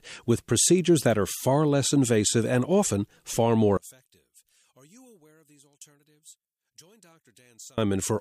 with procedures that are far less invasive and often far more effective. Are you aware of these alternatives? Join Dr. Dan Simon for